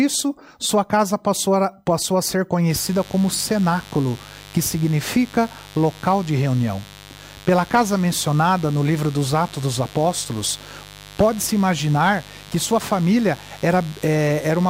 isso, sua casa passou a, passou a ser conhecida como cenáculo, que significa local de reunião. Pela casa mencionada no livro dos Atos dos Apóstolos, pode-se imaginar que sua família era, é, era uma